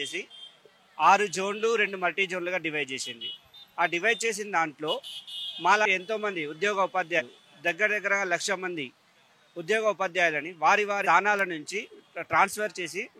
చేసి ఆరు జోన్లు రెండు మల్టీ జోన్లుగా డివైడ్ చేసింది ఆ డివైడ్ చేసిన దాంట్లో మాలాంటి ఎంతోమంది ఉద్యోగ ఉపాధ్యాయులు దగ్గర దగ్గర లక్ష మంది ఉద్యోగ ఉపాధ్యాయులని వారి వారి స్థానాల నుంచి ట్రాన్స్ఫర్ చేసి